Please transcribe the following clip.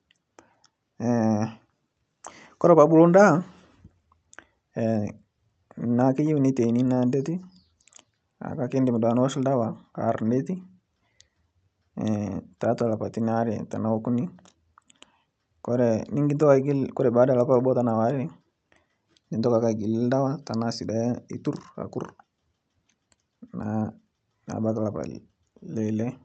kore pebulu ndaa naaku keyeu neitiani naa ndeti kake indim duake niwosh ldawa arr ndeti tatua lapatin aree tanaa okuni kore nintoki aigil paada lapa obo tanaa waare nintoki ake iagile ldawa tanaasi duake iturr akur naa nebaki lapa leile